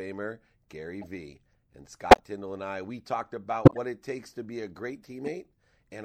Famer, Gary Vee. And Scott Tyndall and I, we talked about what it takes to be a great teammate and